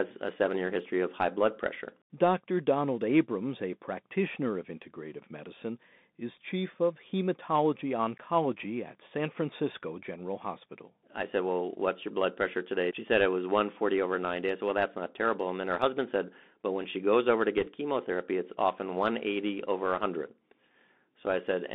has a seven year history of high blood pressure. Dr. Donald Abrams, a practitioner of integrative medicine, is chief of hematology oncology at San Francisco General Hospital. I said, Well, what's your blood pressure today? She said it was 140 over 90. I said, Well, that's not terrible. And then her husband said, But when she goes over to get chemotherapy, it's often 180 over 100. So I said,